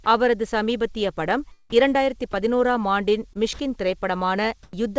அவரது சமீபத்திய படம் இரண்டாயிரத்து பதினோராம் ஆண்டின் மிஷ்கின் திரைப்படமான யுத்தம்